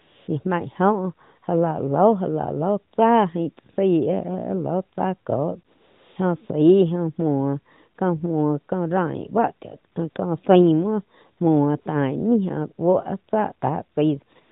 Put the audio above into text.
maig óh já láh lóh já la ló tsáh ain tsá zái áh-áh lóh tsá cóh go zái jo muo có muo bá cháh có zain muo, móh taín ñi jó buo áh tsáh tá chái